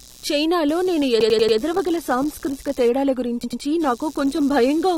చైనాలో నేను ఎదురవగల సాంస్కృతిక తేడాల గురించి నాకు కొంచెం భయంగా